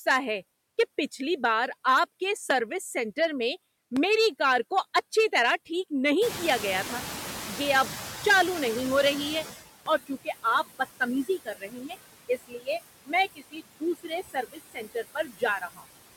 ہے کہ پچھلی بار آپ کے سروس سینٹر میں میری کار کو اچھی طرح ٹھیک نہیں کیا گیا تھا۔ یہ اب چالو نہیں ہو رہی ہے اور چونکہ آپ بدتمیزی کر رہے ہیں اس لیے میں کسی دوسرے سروس سینٹر پر جا رہا ہوں۔